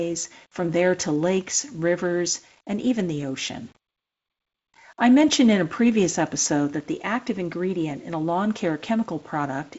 from there to lakes, rivers, and even the ocean. I mentioned in a previous episode that the active ingredient in a lawn care chemical product